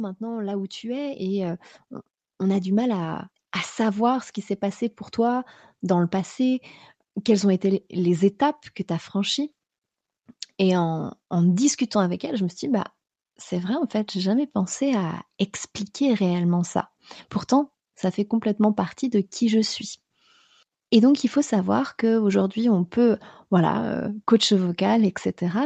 maintenant là où tu es et euh, on a du mal à, savoir ce qui s'est passé pour toi dans le passé, quelles ont été les étapes que tu as franchies. Et en, discutant avec elle, je me suis dit, bah, c'est vrai, en fait, j'ai jamais pensé à expliquer réellement ça. Pourtant, ça fait complètement partie de qui je suis. Et donc il faut savoir qu'aujourd'hui on peut, voilà, euh, coach vocal, etc.